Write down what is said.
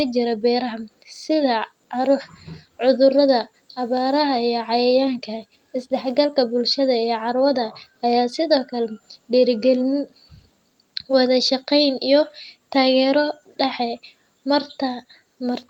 jira beeraha, sida cudurrada, abaaraha, iyo cayayaanka. Isdhexgalka bulshada ee carwada ayaa sidoo kale dhiirrigeliya wada shaqeyn iyo taageero dhex marta